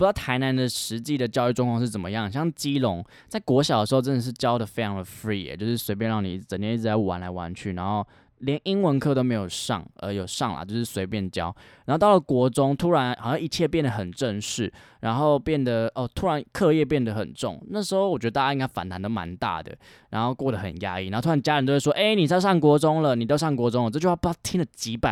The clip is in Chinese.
不知道台南的实际的教育状况是怎么样，像基隆在国小的时候真的是教的非常的 free，就是随便。让你整天一直在玩来玩去，然后连英文课都没有上，呃，有上了，就是随便教。然后到了国中，突然好像一切变得很正式，然后变得哦，突然课业变得很重。那时候我觉得大家应该反弹的蛮大的，然后过得很压抑。然后突然家人都会说：“哎，你在上国中了，你都上国中。”了。”这句话不知道听了几百